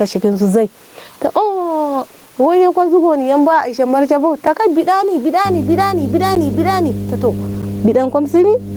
ta shekensu zei ta ohh wooiye zugonni yam baya a ishe marshe bu ta kai biɗani- biɗani- biɗani- biɗani- biɗani ta toh biɗan ko si wom